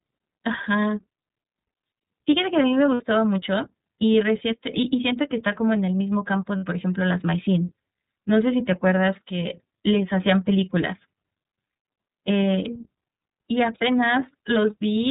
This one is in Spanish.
Ajá. Fíjate que a mí me gustaba mucho y, reciente, y, y siento que está como en el mismo campo de, por ejemplo, las Maicin. No sé si te acuerdas que les hacían películas. Eh, y apenas los vi,